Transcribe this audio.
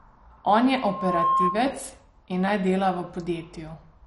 On je operativec in naj dela v podjetju.